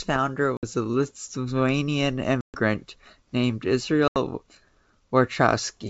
founder was a Lithuanian immigrant named Israel Warshawsky.